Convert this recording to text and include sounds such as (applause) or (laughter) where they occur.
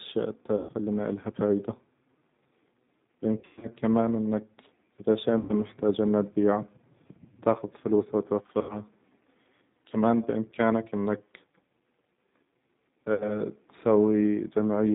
الأشياء التافة إللي ما إلها فايدة، بإمكانك كمان إنك إذا شي محتاجه تبيعه وتاخذ فلوسه وتوفرها، كمان بإمكانك إنك (hesitation) تسوي (hesitation) جمعية